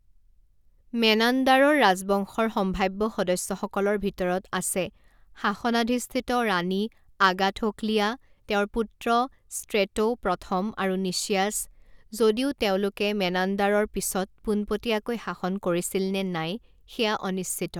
মেনাণ্ডাৰৰ ৰাজবংশৰ সম্ভাৱ্য সদস্যসকলৰ ভিতৰত আছে শাসনাধিষ্ঠ ৰাণী আগাথোকলিয়া, তেওঁৰ পুত্ৰ ষ্ট্ৰেটো প্ৰথম আৰু নিচিয়াছ, যদিও তেওঁলোকে মেনাণ্ডাৰৰ পিছত পোনপটীয়াকৈ শাসন কৰিছিল নে নাই সেয়া অনিশ্চিত।